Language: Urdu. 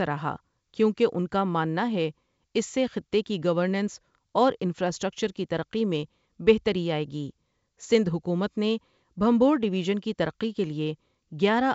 سراہا کیونکہ ان کا ماننا ہے اس سے خطے کی گورننس اور انفرا اسٹرکچر کی ترقی میں بہتری آئے گی سندھ حکومت نے بھنبھور ڈویژن کی ترقی کے لیے گیارہ